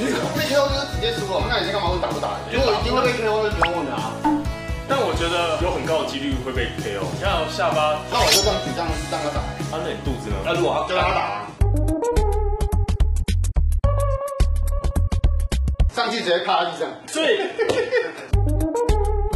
被 KO 就是直接输了。那你在干嘛？你打不打？如果一定会被 KO 就不用问了。啊。觉得有很高的几率会被 KO，你看下巴，那我就这样举样让他打。那那你肚子呢？那如果就让他打，上去直接趴在地上。所以。